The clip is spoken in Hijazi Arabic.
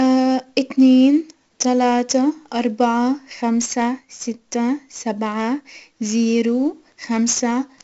اتنين ، تلاتة، اربعةن خمسةن ستة، سبعة، زيرو، خمسة،